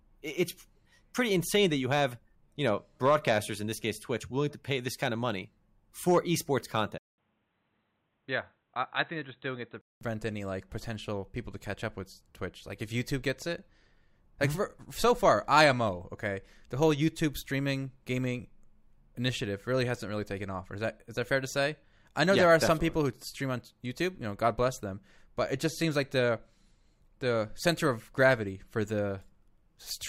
it's pretty insane that you have you know broadcasters in this case Twitch willing to pay this kind of money for esports content. Yeah, I, think they're just doing it to prevent any like potential people to catch up with Twitch. Like if YouTube gets it, like mm-hmm. for, so far IMO, okay, the whole YouTube streaming gaming initiative really hasn't really taken off. Or is that is that fair to say? I know yeah, there are definitely. some people who stream on YouTube. You know, God bless them. But it just seems like the the center of gravity for the streaming